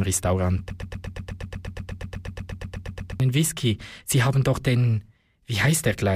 Restaurante. einen Whisky. Sie haben doch den, wie heißt er